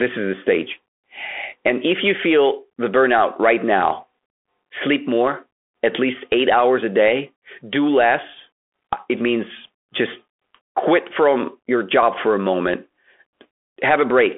this is the stage. And if you feel the burnout right now, sleep more, at least eight hours a day, do less. Uh, it means just quit from your job for a moment, have a break,